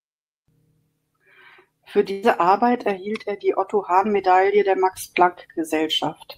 Für diese Arbeit erhielt er die Otto-Hahn-Medaille der Max-Planck-Gesellschaft.